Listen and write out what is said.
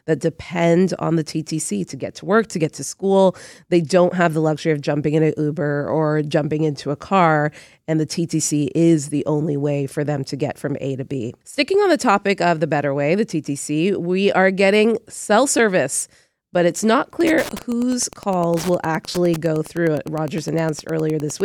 that depend on the TTC to get to work, to get to school. They don't have the luxury of jumping in an Uber or jumping into a car. And the TTC is the only way for them to get from A to B. Sticking on the topic of the better way, the TTC, we are getting cell service but it's not clear whose calls will actually go through. Uh, Rogers announced earlier this